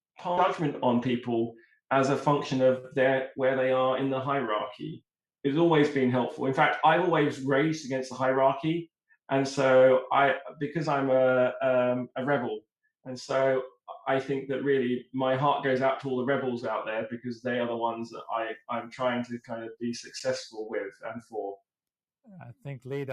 passing judgment on people as a function of their where they are in the hierarchy it's always been helpful in fact i've always raced against the hierarchy and so i because i'm a, um, a rebel and so i think that really my heart goes out to all the rebels out there because they are the ones that i i'm trying to kind of be successful with and for I think, Lee, that